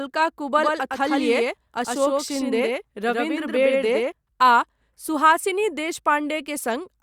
अलका कुबल अथल्ये, अशोक शिन्दे, रविन्द्र बेरदे आ सुहासिनी देशपाण्डे के सङ्ग